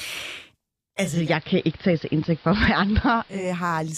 Altså, jeg kan ikke tage til indtægt for, hvad andre øh, har ligesom